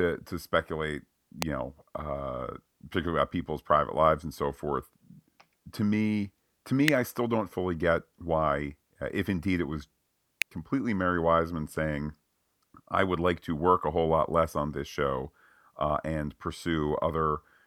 to to speculate you know, uh, particularly about people's private lives and so forth. To me, to me, I still don't fully get why, uh, if indeed it was completely Mary Wiseman saying, "I would like to work a whole lot less on this show uh, and pursue other